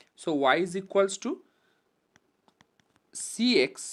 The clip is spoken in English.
so y is equals to cx